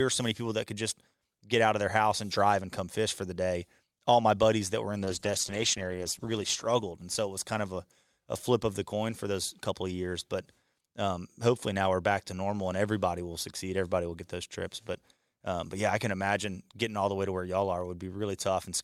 so many people that could just get out of their house and drive and come fish for the day. All my buddies that were in those destination areas really struggled, and so it was kind of a, a flip of the coin for those couple of years. But um, hopefully now we're back to normal, and everybody will succeed. Everybody will get those trips. But um, but yeah, I can imagine getting all the way to where y'all are would be really tough and